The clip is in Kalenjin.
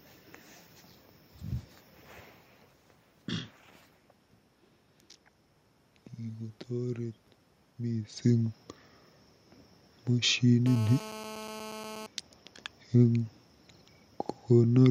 Kikotoret mising moshinini eng kokonor